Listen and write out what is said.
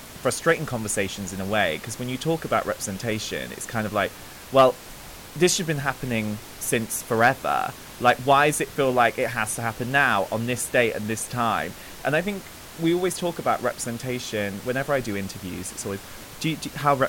frustrating conversations in a way, because when you talk about representation, it's kind of like, well, this should have been happening since forever. Like, why does it feel like it has to happen now on this date and this time? And I think we always talk about representation. Whenever I do interviews, it's always, do you, do, how